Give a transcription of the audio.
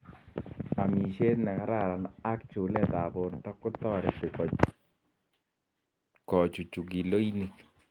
Amisheet nekararan ak chuleet ab borto kotareti kochuchuch kiloiniik